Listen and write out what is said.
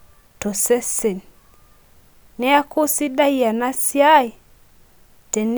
tosesen neeku isidai enasai